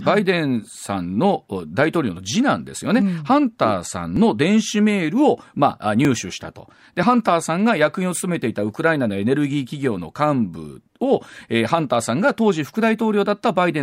バイデンさんの大統領の次男ですよね、うん、ハンターさんの電子メールを、まあ、入手したとでハンターさんが役員を務めていたウクライナのエネルギー企業の幹部を、えー、ハンターさんが当時副大統領だったバイデ